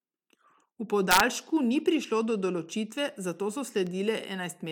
V podaljšku ni prišlo do določitve, zato so sledile